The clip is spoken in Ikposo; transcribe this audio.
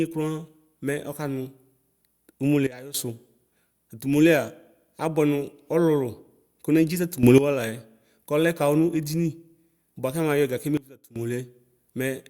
kran mɛ ɔkanʋ ʋmolie ayʋsʋ tatʋ ʋmolia abʋɛ nʋ ɔlʋlʋ kenedzi tatʋmolie walayɛ kɔlɛ kawʋ nʋ edini bʋakɛ mayɔ ɛga kemevʋ tatʋmolie mɛ